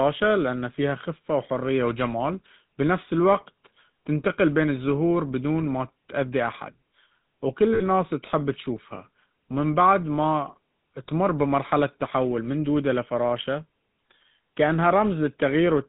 فراشة، لأن فيها خفة وحرية وجمال بنفس الوقت. تتنقل بين الزهور بدون ما تأذي أحد، وكل الناس تحب تشوفها. ومن بعد ما تمر بمرحلة التحول من دودة لفراشة، كأنها رمز للتغيير